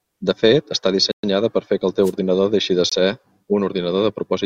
De fet, està dissenyada per fer que el teu ordinador deixi de ser un ordinador de propòsit